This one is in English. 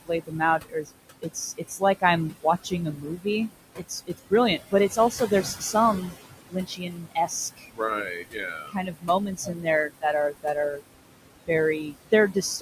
laid them out is it's it's like I'm watching a movie. It's it's brilliant, but it's also there's some Lynchian esque right, yeah, kind of moments in there that are that are very they're disturbing,